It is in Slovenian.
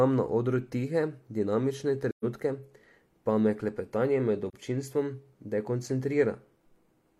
imam na odru tihe, dinamične trenutke, pa me klepetanje med občinstvom dekoncentrira.